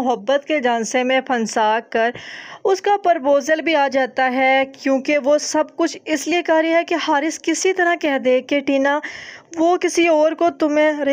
محبت کے جانسے میں پھنسا کر اس کا پرپوزل بھی آ جاتا ہے کیونکہ وہ سب کچھ اس لیے کہہ رہی ہے کہ حارث کسی طرح کہہ دے کہ ٹینا وہ کسی اور کو تمہیں